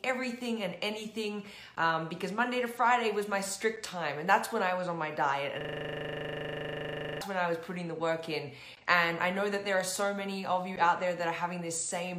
everything and anything um, because Monday to Friday was my strict time, and that's when I was on my diet, and when I was putting the work in. And I know that there are so many of you out there that are having this same